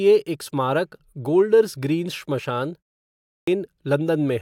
लिए एक स्मारक गोल्डर्स ग्रीन श्मशान, लेन, लंदन में